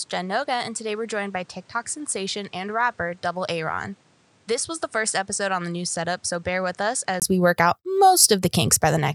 Jen Noga, and today we're joined by TikTok sensation and rapper Double Aaron. This was the first episode on the new setup, so bear with us as we work out most of the kinks by the next